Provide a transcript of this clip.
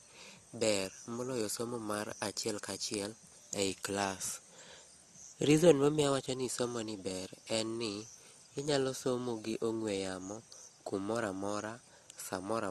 ber moloyo somo mar achiel ka achiel ei klas. Reason momiyo awacho ni somoni ber en ni, inyalo somo gi ong'ue yamo kumoro amora, samoro